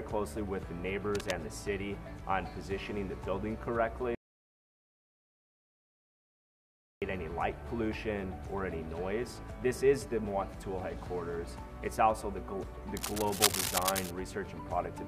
closely with the neighbors and the city on positioning the building correctly any light pollution or any noise. This is the Milwaukee Tool headquarters. It's also the, the Global Design Research and Product